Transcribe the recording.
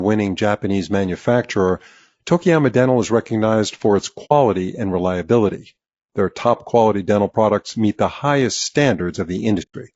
winning Japanese manufacturer Tokuyama Dental is recognized for its quality and reliability. Their top quality dental products meet the highest standards of the industry.